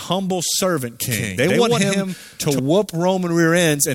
humble servant king. They want him to whoop Roman rear ends, and